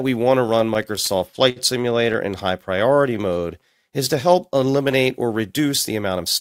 we want to run Microsoft Flight Simulator in high priority mode is to help eliminate or reduce the amount of